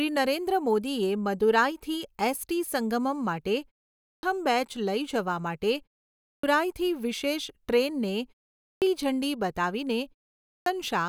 નરેન્દ્ર મોદીએ મદુરાઈથી એસટી સંગમમ માટે પ્રથમ બેચ લઈ જવા માટે મદુરાઈથી વિશેષ ટ્રેનને લીલી ઝંડી બતાવીને પ્રસંશા